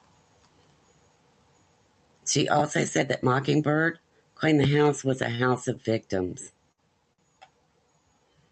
She also said that Mockingbird claimed the House was a house of victims.